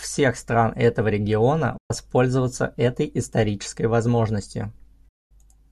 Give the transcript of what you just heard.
всех стран этого региона воспользоваться этой исторической возможностью.